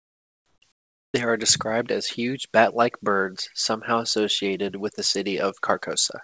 They are described as huge bat-like birds somehow associated with the city of Carcosa.